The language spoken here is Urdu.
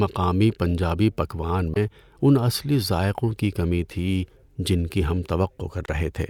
مقامی پنجابی پکوان میں ان اصلی ذائقوں کی کمی تھی جن کی ہم توقع کر رہے تھے۔